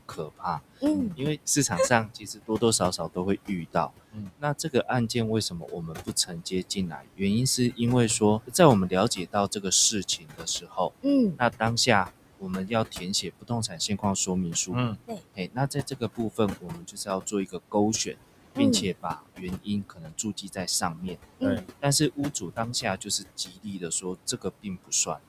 可怕，嗯，因为市场上其实多多少少都会遇到。嗯，那这个案件为什么我们不承接进来？原因是因为说，在我们了解到这个事情的时候，嗯，那当下我们要填写不动产现况说明书，嗯，对，那在这个部分，我们就是要做一个勾选。并且把原因可能注记在上面，对。但是屋主当下就是极力的说这个并不算，